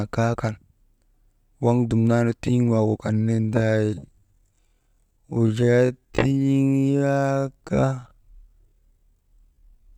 kaa kan, waŋ dumnan tin̰iŋ waagu kan nindaa wi. Wujaa tin̰iŋ yak